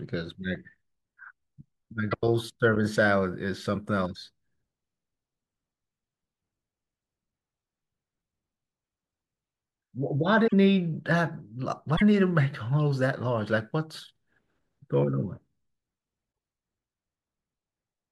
because Mc- McDonald's serving salad is something else. Wh- Why do need that? Why they need a McDonald's that large? Like what's going on?